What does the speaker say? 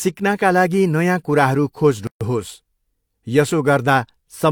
सिक्नाका लागि नयाँ कुराहरू खोज्नुहोस्, यसो गर्दा